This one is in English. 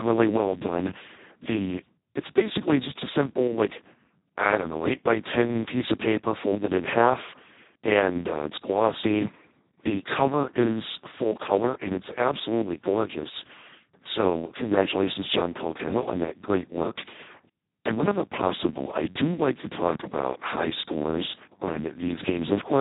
really well done. The it's basically just a simple, like, I don't know, eight by ten piece of paper folded in half, and uh, it's glossy. The cover is full color and it's absolutely gorgeous. So, congratulations, John Calcano, on that great work. And whenever possible, I do like to talk about high scores on these games. Of course,